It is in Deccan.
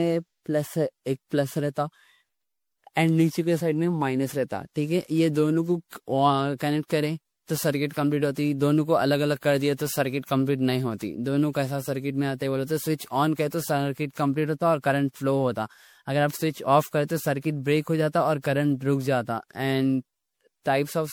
میں پلس رہتا اور نیچے کے سائیڈ میں مائنس رہتا، ٹھیک ہے دونوں کو کنیکٹ کریں تو سرکٹ کمپلیٹ ہوتی، دونوں کو الگ الگ کر دو تو سرکٹ کمپلیٹ نہیں ہوتی دونوں ایک سرکٹ میں ہوتے، بولے تو سوئچ آن کریں تو سرکٹ کمپلیٹ ہوتا اور کرنٹ فلو ہوتا اگر آپ سوئچ آف کریں تو سرکٹ بریک ہو جاتا اور کرنٹ رک جاتا